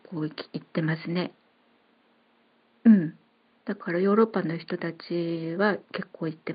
構行き行ってますねうんだからヨーロッパの人たちは結構行って